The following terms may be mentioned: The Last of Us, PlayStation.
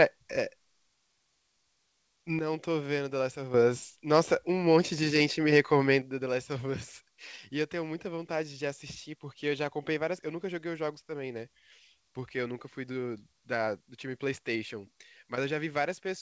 é, não tô vendo The Last of Us. Nossa, um monte de gente me recomenda The Last of Us. E eu tenho muita vontade de assistir, porque eu já acompanhei várias. Eu nunca joguei os jogos também, né? Porque eu nunca fui do, da- do time PlayStation. Mas eu já vi várias pessoas